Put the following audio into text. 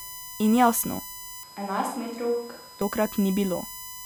In jasno, enajstmetrovk tokrat ni bilo ...